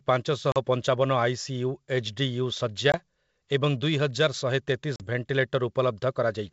ପାଞ୍ଚଶହ ପଞ୍ଚାବନ ICU. HDU. ଶଯ୍ୟା ଏବଂ ଦୁଇହଜାର ଶହେତେତିଶ ଭେଣ୍ଟିଲେଟର୍ ଉପଲବ୍ଧ କରାଯାଇଛି